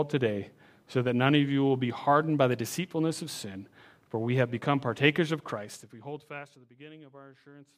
today so that none of you will be hardened by the deceitfulness of sin. For we have become partakers of Christ if we hold fast to the beginning of our assurance